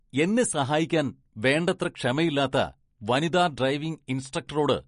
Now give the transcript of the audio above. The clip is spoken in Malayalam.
എന്നെ സഹായിക്കാൻ വേണ്ടത്ര ക്ഷമയില്ലാത്ത വനിതാ ഡ്രൈവിംഗ് ഇൻസ്ട്രക്ടറോട്